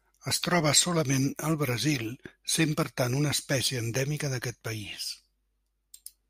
Es troba solament al Brasil, sent per tant una espècie endèmica d'aquest país.